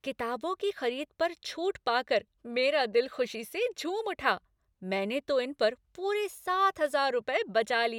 किताबों की खरीद पर छूट पाकर मेरा दिल खुशी से झूम उठा। मैंने तो इन पर पूरे सात हज़ार रुपए बचा लिए